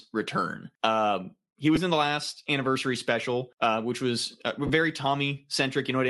return. Um, he was in the last anniversary special, uh, which was uh, very Tommy centric. You know, it